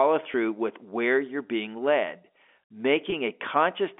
through with where you're being led. Making a conscious